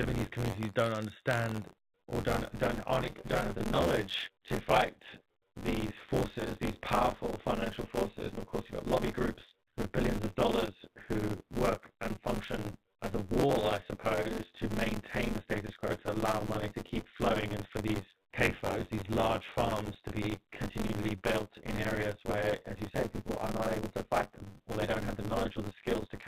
in these communities don't understand or don't don't aren't, don't have the knowledge to fight these forces, these powerful financial forces. And of course, you've got lobby groups who have billions of dollars who work and function as a wall, I suppose, to maintain the status quo, to allow money to keep flowing and for these CAFOs, these large farms, to be continually built in areas where, as you say, people are not able to fight them or they don't have the knowledge or the skills to